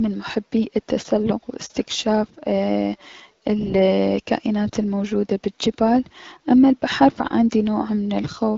من محبي التسلق و استكشاف اي الكائنات الموجودة بالجبال اما البحر فعندي نوع من الخوف